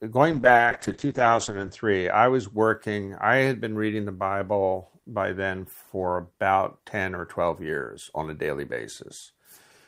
going back to 2003, I was working, I had been reading the Bible by then for about 10 or 12 years on a daily basis.